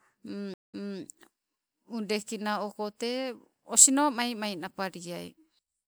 madekina oko tee osino maimai nappaliai.